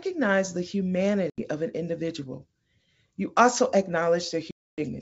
recognize the humanity of an individual, you also acknowledge their human dignity.